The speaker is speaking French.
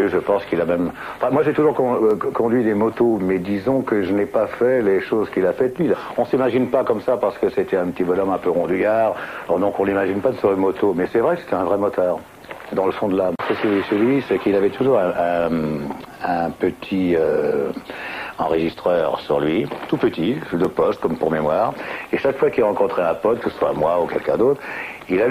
je pense qu'il a même... moi, j'ai toujours euh, conduit des motos, mais disons que je n'ai pas fait les choses qu'il a faites, lui. On s'imagine pas comme ça parce que c'était un petit bonhomme un peu rondouillard, donc oh on l'imagine pas sur une moto. Mais c'est vrai que c'était un vrai motard, dans le fond de l'âme. Ce c'est qu'il avait toujours un, petit... Euh, enregistreur sur lui, tout petit, de poste comme pour mémoire. Et chaque fois qu'il rencontrait un pote, que ce soit moi ou quelqu'un d'autre, il